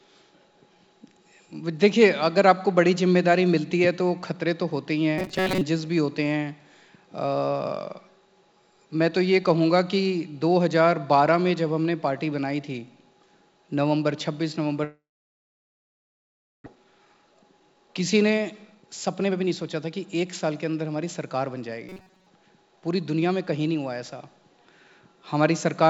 देखिए अगर आपको बड़ी जिम्मेदारी मिलती है तो खतरे तो होते ही हैं चैलेंजेस भी होते हैं मैं तो ये कहूँगा कि 2012 में जब हमने पार्टी बनाई थी नवंबर 26 नवंबर किसी ने सपने में भी नहीं सोचा था कि एक साल के अंदर हमारी सरकार बन जाएगी पूरी दुनिया में कहीं नहीं हुआ ऐसा हमारी सरकार